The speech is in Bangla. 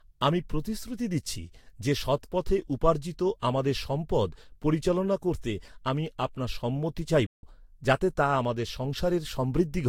আমি প্রতিশ্রুতি দিচ্ছি যে সৎপথে উপার্জিত আমাদের সম্পদ পরিচালনা করতে আমি আপনার সম্মতি চাইবো, যাতে তা আমাদের সংসারের সমৃদ্ধি